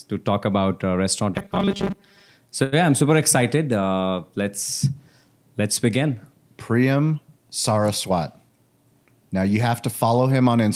to talk about uh, restaurant technology. So yeah, I'm super excited. Uh, let's let's begin. Priyam Saraswat. Now you have to follow him on